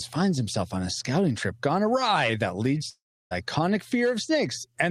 finds himself on a scouting trip gone awry that leads iconic fear of snakes and